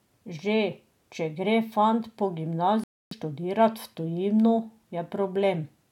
Že če gre fant po gimnaziji študirat v tujino, je problem.